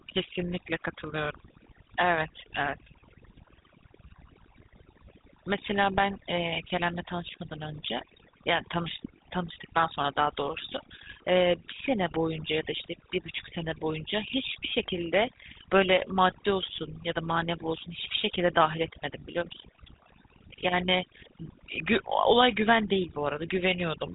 Kesinlikle katılıyorum. Evet, evet. Mesela ben e, Kerem'le tanışmadan önce, yani tanış, tanıştıktan sonra daha doğrusu, e, bir sene boyunca ya da işte bir buçuk sene boyunca hiçbir şekilde böyle maddi olsun ya da manevi olsun hiçbir şekilde dahil etmedim biliyor musun? Yani gü- olay güven değil bu arada. Güveniyordum.